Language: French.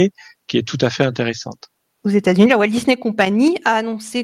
qui est tout à fait intéressante. Aux États-Unis, la Walt Disney Company a annoncé